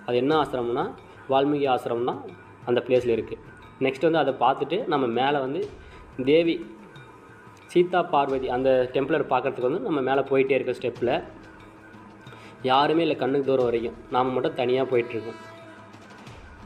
அது என்ன ஆசிரமம்னா வால்மீகி ஆசிரமம் தான் அந்த பிளேஸில் இருக்குது நெக்ஸ்ட் வந்து அதை பார்த்துட்டு நம்ம மேலே வந்து தேவி சீதா பார்வதி அந்த டெம்பிளர் பார்க்குறதுக்கு வந்து நம்ம மேலே போயிட்டே இருக்க ஸ்டெப்பில் யாருமே இல்லை கண்ணுக்கு தூரம் வரைக்கும் நாம் மட்டும் தனியாக போயிட்டுருக்கோம்